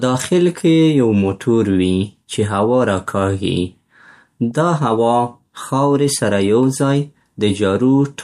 داخل کې یې یو موټور وي چې هوا راکاږي. دا هوا خاورې سره یو ځای د جارو